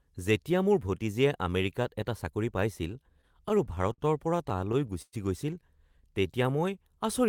যেতিয়া মোৰ ভতিজীয়ে আমেৰিকাত এটা চাকৰি পাইছিল আৰু ভাৰতৰ পৰা তালৈ গুচি গৈছিল তেতিয়া মই আচৰিত